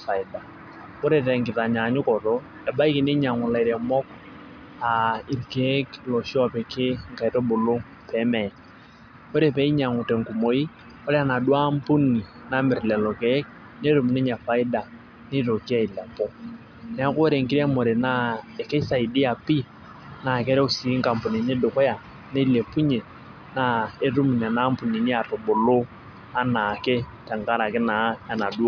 faida ore tenkitanyaanyukoto ebaiki, ninyiang'u ilaremok irkeek iloshi oopiki nkaitubulu pee meye. ore peeiko tenkumoi ore enaduoo ampuni namir lelo keeku netum ninye faida nitoki ailepu. neeku ore enkiremore kisaidia pii naa kereu sii nkampunini dukuya, nilepunye naa etum Nena ampunini atubulu anaake tenkaraki naa